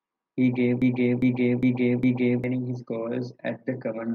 He gave outlining his goals at the Commonwealth